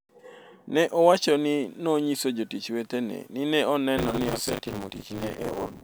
Ne owacho ni nonyiso jotich wetene ni ne oneno ni osetimo tichne e od